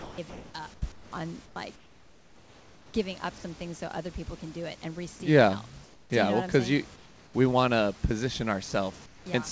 and giving up on like giving up some things so other people can do it and receive yeah. help. Do yeah, you know well, because you, we want to position ourselves yeah. and